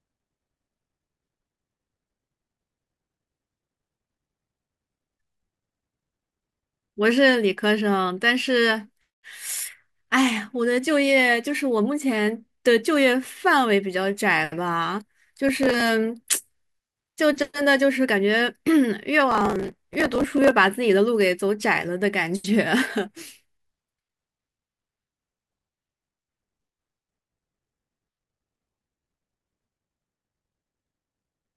我是理科生，但是，哎呀，我的就业就是我目前的就业范围比较窄吧，就是，就真的就是感觉 越往越读书越把自己的路给走窄了的感觉。